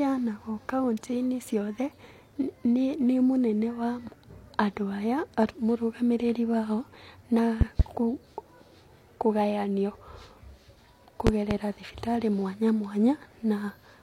Ciheanagwo kauntĩ-inĩ ciothe nĩ mũnene wa andũ aya, arĩ mũrũgamĩrĩri wao na kũgayanio kũgerera thibitarĩ mwanya mwanya na